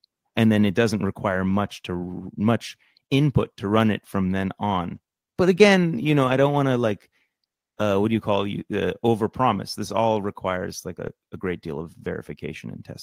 and then it doesn't require much to much input to run it from then on. But again, you know, I don't want to like uh, what do you call you uh, over promise this all requires like a, a great deal of verification and testing